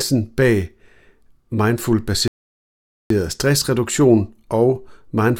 bag mindful-baseret stressreduktion og